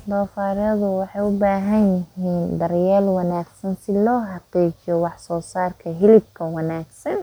Doofaarradu waxay u baahan yihiin daryeel wanaagsan si loo xaqiijiyo wax soo saarka hilibka wanaagsan.